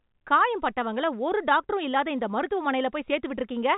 காயம்பட்டவங்கள, ஒரு டாக்டரும் இல்லாத இந்த மருத்துவமனைல போய் சேர்த்துவிட்ருக்கீங்க...